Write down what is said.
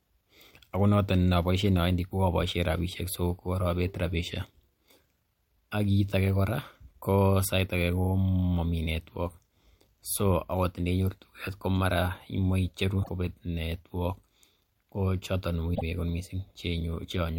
ago noton inoboisien awendi ko aboisien rabishek so ko korobet rabishek. Ak kit age kora ko sait age komomi network so agot ndenyoru tuget imoe icheru kobet network ko choton uiynwek mising che